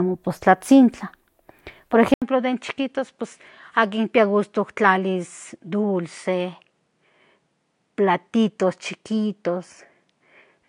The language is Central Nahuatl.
pues tlazhintla por ejemplo den chikitos akin pia aborto kintlalis dulces platitos chikitos